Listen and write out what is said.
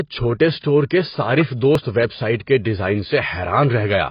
چھوٹے اسٹور کے صارف دوست ویب سائٹ کے ڈیزائن سے حیران رہ گیا۔